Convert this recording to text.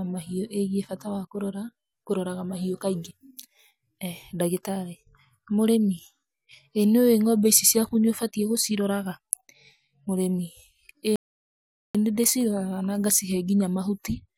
mahiũ ĩgiĩ bata wa kũrora, kũroraga ga mahiũ kaingĩ. Ndagĩtarĩ : Mũrĩmi ĩĩ nĩ ũĩ ng'ombe ici ciaku nĩ wagĩrĩire gũciroraga? Mũrĩmi : ĩ ĩ nĩ ndĩciroraga na ngacihe nginya mahuti,